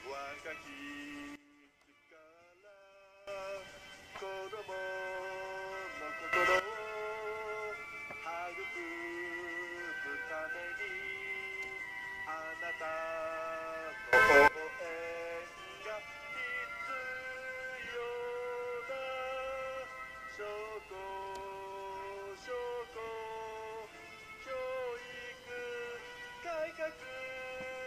若き力子供の心を育むためにあなたの応援が必要だ証拠証拠教育改革